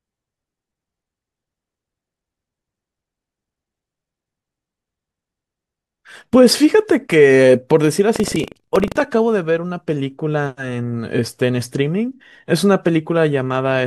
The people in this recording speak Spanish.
Pues fíjate que, por decir así, sí. Ahorita acabo de ver una película en, este, en streaming. Es una película llamada